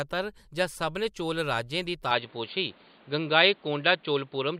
जैदातर जां सभनें चोल राजें दी ताजपोशी गंगईकोंडा चोलपुरम